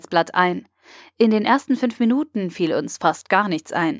ein. In den ersten fünf Minuten fiel uns fast gar nichts ein.